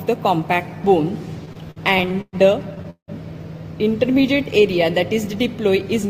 the compact bone and the intermediate area that is the diploe is